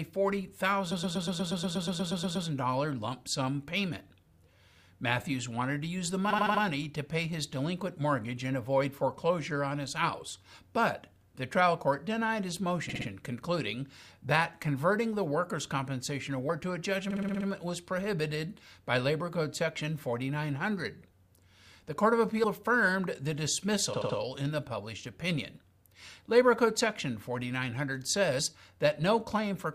$40,000 lump sum payment. Matthews wanted to use the money to pay his delinquent mortgage and avoid foreclosure on his house, but the trial court denied his motion, concluding that converting the workers' compensation award to a judgment was prohibited by Labor Code Section 4900 the Court of Appeal affirmed the dismissal in the published opinion. Labor Code Section 4900 says that no claim for